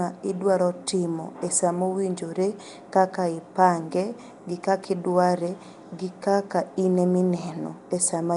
idwaro timo e saa mowinjore kaka ipange gi kaka idware gi kaka ine mineno pesa